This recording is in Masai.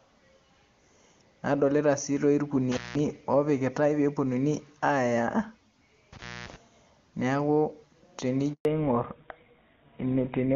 nadolita sii tooi irkuniyiani oopikitai pee eponunui aaya neeku tenijo aing'orr